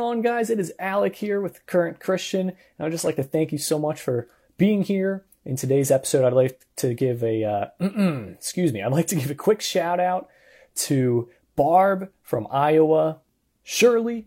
on, guys? It is Alec here with Current Christian, and I'd just like to thank you so much for being here. In today's episode, I'd like to give a uh, excuse me. I'd like to give a quick shout out to Barb from Iowa, Shirley